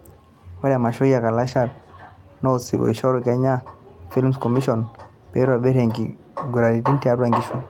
Ore emashoi e kalasha na osirua oishoru Kenya film commision peitobir inkiguraitin tiatua inkishu